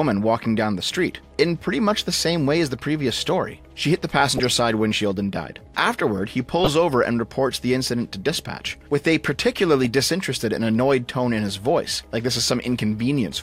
woman walking down the street in pretty much the same way as the previous story. She hit the passenger side windshield and died. Afterward, he pulls over and reports the incident to dispatch, with a particularly disinterested and annoyed tone in his voice, like this is some inconvenience